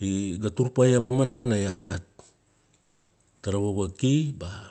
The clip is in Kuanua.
i ga turpaia amana iat, tara vavaki bea